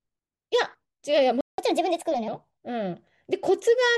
いや、違う、いや、もちろん自分で作るのよ。うん。で、コツがあ